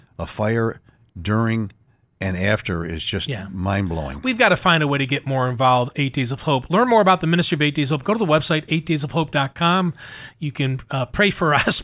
a fire during and after is just yeah. mind blowing. We've got to find a way to get more involved. Eight Days of Hope. Learn more about the ministry of Eight Days of Hope. Go to the website, eightdaysofhope.com. You can uh, pray for us.